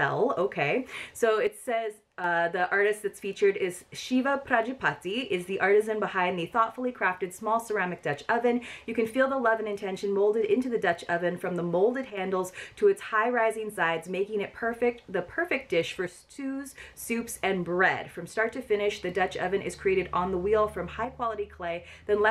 shell. Okay. So it says uh, the artist that's featured is Shiva Prajapati, is the artisan behind the thoughtfully crafted small ceramic Dutch oven. You can feel the love and intention molded into the Dutch oven from the molded handles to its high rising sides, making it perfect, the perfect dish for stews, soups, and bread. From start to finish, the Dutch oven is created on the wheel from high quality clay, then